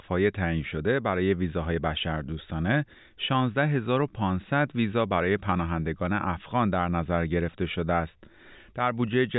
تعیین شده برای ویزاهای بشردوستانه، 16500 ویزا برای پناهندگان افغان در نظر گرفته شده است. در بودجه